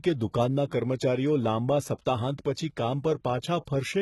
કે દુકાનના કર્મચારીઓ લાંબા સપ્તાહાંત પછી કામ પર પાછા ફરશે